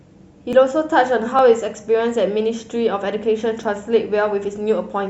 he also touched on how his experience at Ministry of Education translate well with his new